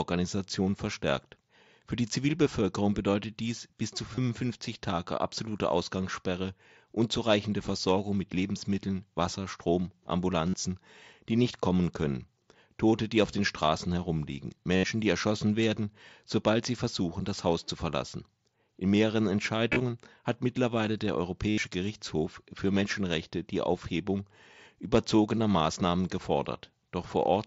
Jugendorganisation verstärkt. Für die Zivilbevölkerung bedeutet dies bis zu 55 Tage absolute Ausgangssperre, unzureichende Versorgung mit Lebensmitteln, Wasser, Strom, Ambulanzen, die nicht kommen können, Tote, die auf den Straßen herumliegen, Menschen, die erschossen werden, sobald sie versuchen, das Haus zu verlassen. In mehreren Entscheidungen hat mittlerweile der Europäische Gerichtshof für Menschenrechte die Aufhebung überzogener Maßnahmen gefordert, doch vor Ort